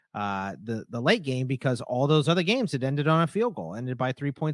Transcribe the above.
uh, the the late game because all those other games had ended on a field goal, ended by three points